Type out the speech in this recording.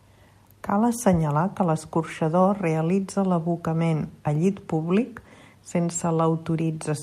Cal assenyalar que l'escorxador realitza l'abocament a llit públic sense l'autorització